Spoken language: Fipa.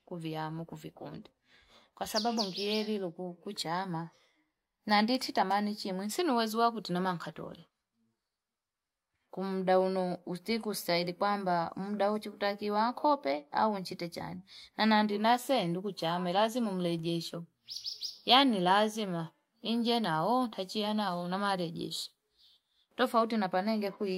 kuviyambu kuvikundi. Kwa sababu mkielilu kuchama, nandititamani chimu. Nsinuwezuwa kutinamangatole. Kumudaunu ustiku ustahidi kwa mba. Umudauchi kutakii wangope, awunchite chani. Nandinasendu kuchama, ilazimu mlejiesho. Yanilazima, inje nao, tachie nao, na mlejiesho. Tufaa utinapana yike kwe